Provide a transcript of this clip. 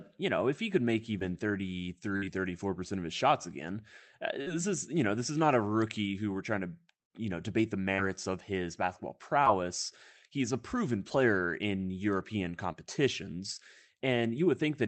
you know, if he could make even 33, 34% of his shots again, uh, this is, you know, this is not a rookie who we're trying to, you know, debate the merits of his basketball prowess. He's a proven player in European competitions. And you would think that